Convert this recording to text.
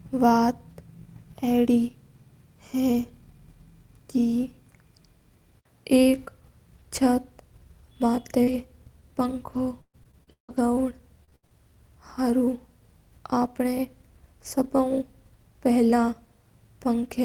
अपना एक छत माथ पंखो लावण वास्ता पंखा